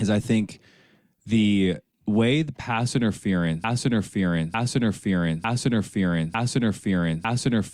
is I think the way the pass interference